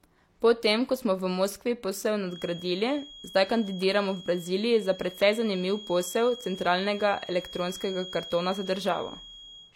Po tem, ko smo v Moskvi posel nadgradili, zdaj kandidiramo v Braziliji za precej zanimiv posel centralnega elektronskega kartona za državo.